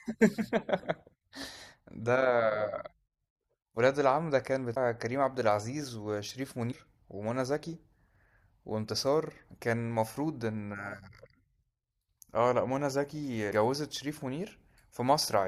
ده ولاد العم ده كان بتاع كريم عبد العزيز وشريف منير ومنى زكي وانتصار كان مفروض ان اه لا منى زكي اتجوزت شريف منير في مصر